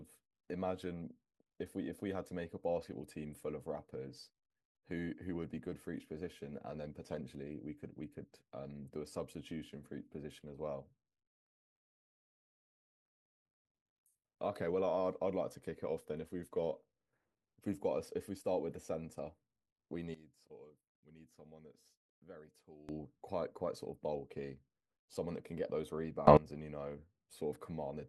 of imagine if we if we had to make a basketball team full of rappers who who would be good for each position and then potentially we could we could um do a substitution for each position as well. Okay, well I'd I'd like to kick it off then if we've got if we've got us, if we start with the center, we need sort of we need someone that's very tall, quite quite sort of bulky, someone that can get those rebounds and you know sort of command the